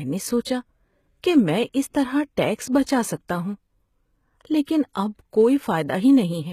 نے سوچا کہ میں اس طرح ٹیکس بچا سکتا ہوں، لیکن اب کوئی فائدہ ہی نہیں ہے۔